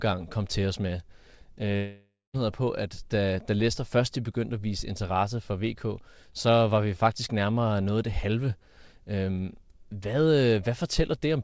omgang kom til os med. Øh, forlydenheder på, at da, da Leicester først begyndte at vise interesse for VK, så var vi faktisk nærmere noget af det halve. Øhm, øh, hvad, hvad fortæller det om